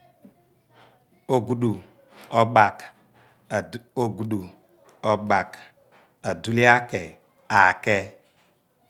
Ogudu, obagh, adu ogadu, obagh aduhle aake, aake.